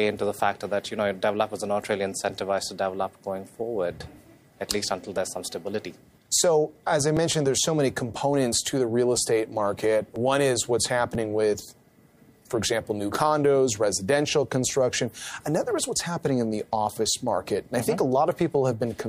into the factor that you know developers are not really incentivized to develop going forward, at least until there's some stability. So, as I mentioned, there's so many components to the real estate market. One is what's happening with for example, new condos, residential construction. Another is what's happening in the office market. And I think mm-hmm. a lot of people have been